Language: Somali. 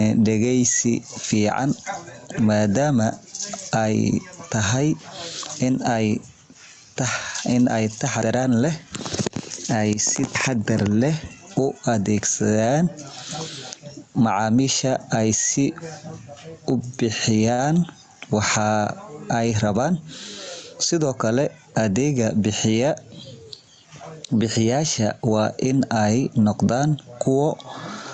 waa in ay la xiriiraan